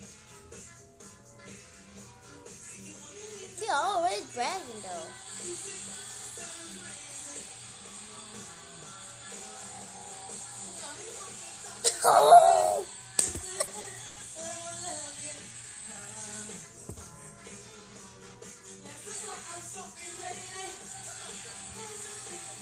just bragging though. oh!